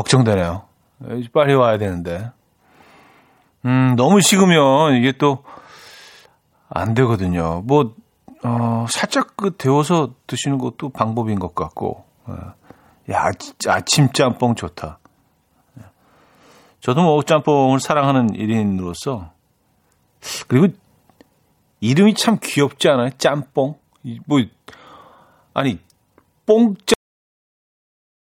걱정되네요. 빨리 와야 되는데. 음, 너무 식으면 이게 또 안 되거든요. 뭐, 어, 살짝 그 데워서 드시는 것도 방법인 것 같고. 어, 야, 아침 짬뽕 좋다. 저도 뭐 짬뽕을 사랑하는 일인으로서 그리고 이름이 참 귀엽지 않아요? 짬뽕? 뭐, 아니, 뽕자